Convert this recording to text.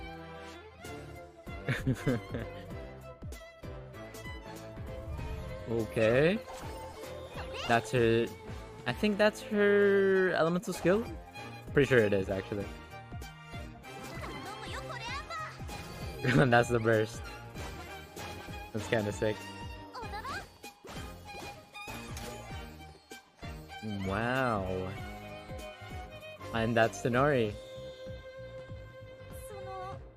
okay. That's her... I think that's her elemental skill? Pretty sure it is, actually. that's the burst. That's kind of sick. Wow. And that's Sonori.